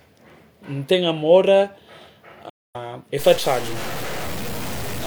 ny tegna môra efatra aligny,